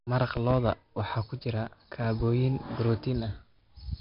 Maraq lo'da waxaa ku jira kaabooyin borotiin ah.